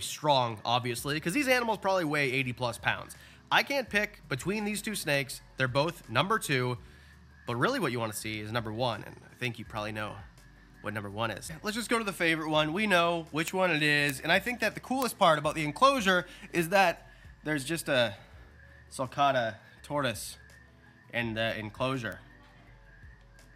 strong, obviously, because these animals probably weigh 80 plus pounds. I can't pick between these two snakes. They're both number two. But really what you want to see is number one, and I think you probably know what number one is. Let's just go to the favorite one. We know which one it is. And I think that the coolest part about the enclosure is that there's just a sulcata tortoise in the enclosure.